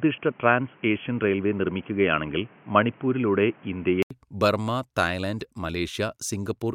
നിർദിഷ്ട trans Asian railway നിർമ്മിക്കുകയാണെങ്കിൽ, മണിപ്പൂരിലൂടെ ഇന്ത്യയെ ബർമ്മ, തായ്ലൻഡ്, മലേഷ്യ, സിംഗപ്പൂർ